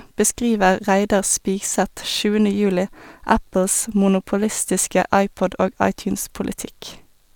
beskriver Reidar Spigseth 7. juli Apples monopolistiske iPod- og iTunes-politikk.